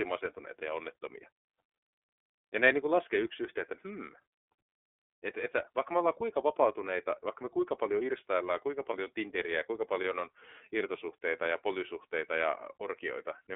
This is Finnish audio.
masentuneita ja onnettomia. Ja ne ei niin kuin laske yksi yhteen, että hmm, että, että vaikka me ollaan kuinka vapautuneita, vaikka me kuinka paljon irstaillaan, kuinka paljon Tinderiä, kuinka paljon on irtosuhteita ja polysuhteita ja orkioita, niin